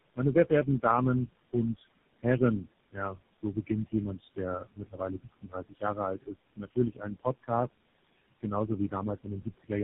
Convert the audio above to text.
Meine sehr verehrten Damen und Herren, ja, so beginnt jemand, der mittlerweile 36 Jahre alt ist, natürlich einen Podcast, genauso wie damals in den 70er